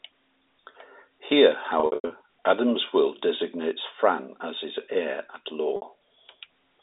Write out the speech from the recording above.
Here, however, Adam's will designates Fran as his heir at law.